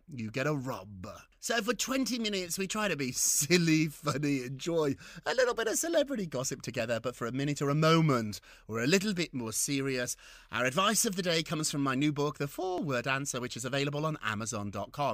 You get a Rob. So for 20 minutes, we try to be silly, funny, enjoy a little bit of celebrity gossip together, but for a minute or a moment, we're a little bit more serious curious. Our advice of the day comes from my new book, The Four Word Answer, which is available on Amazon.com.